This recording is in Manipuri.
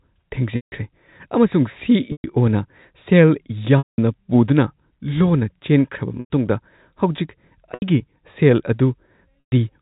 ꯊꯤꯡꯖꯤꯟꯈ꯭ꯔꯦ ꯑꯃꯁꯨꯡ ꯁꯤ. ꯏ. ꯑꯣ. ꯅ ꯁꯦꯜ ꯌꯥꯝꯅ ꯄꯨꯗꯨꯅ ꯂꯣꯟꯅ ꯆꯦꯟꯈ꯭ꯔꯕ ꯃꯇꯨꯡꯗ ꯍꯧꯖꯤꯛ ꯑꯩꯒꯤ ꯁꯦꯜ ꯑꯗꯨ ꯀꯔꯤ